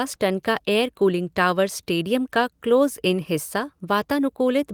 ton का air cooling tower stadium का close in हिस्सा वातानुकूलित